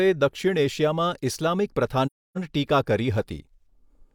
દક્ષિણ એશિયામાં ઇસ્લામિક પ્રથાની પણ ટીકા કરી હતી.